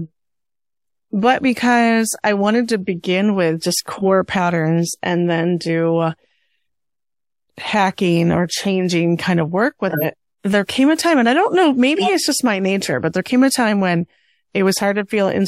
but because I wanted to begin with just core patterns and then do hacking or changing kind of work with it, there came a time, and I don't know, maybe it's just my nature, but there came a time when it was hard to feel